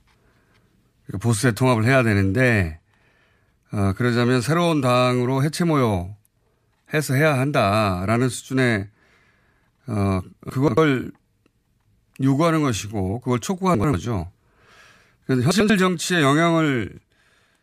그러니까 보수의 통합을 해야 되는데 어, 그러자면 새로운 당으로 해체 모여해서 해야 한다라는 수준의 어, 어, 그걸 요구하는 것이고 그걸 촉구하는 거죠. 현실 정치에 영향을